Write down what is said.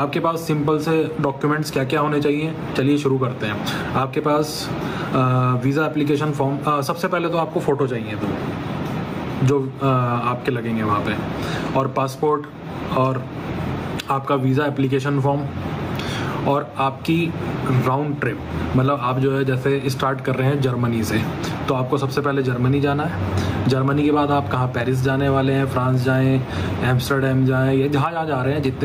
आपके पास सिंपल से डॉक्यूमेंट्स क्या क्या होने चाहिए चलिए शुरू करते हैं आपके पास वीज़ा एप्लीकेशन फॉर्म सबसे पहले तो आपको फ़ोटो चाहिए तो जो आ, आपके लगेंगे वहाँ पर और पासपोर्ट और आपका वीज़ा एप्लीकेशन फॉर्म और आपकी राउंड ट्रिप मतलब आप जो है जैसे स्टार्ट कर रहे हैं जर्मनी से तो आपको सबसे पहले जर्मनी जाना है जर्मनी के बाद आप कहाँ पेरिस जाने वाले हैं फ्रांस जाएँ एम्स्टरडेम जाएँ या जहाँ जहाँ जा रहे हैं जितने